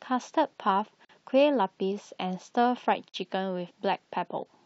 Custard Puff Kue Lupis and Stir Fried Chicken with Black Pepper